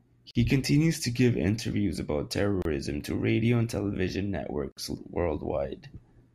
He continues to give interviews about terrorism to radio and television networks worldwide.